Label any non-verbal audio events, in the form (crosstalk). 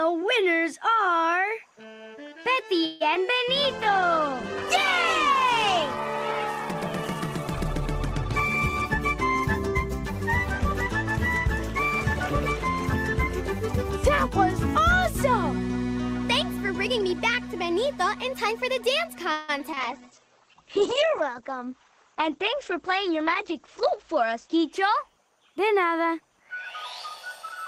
The winners are... Betty and Benito! Yay! That was back to Benito in time for the dance contest. (laughs) You're welcome. And thanks for playing your magic flute for us, Kicho. De nada.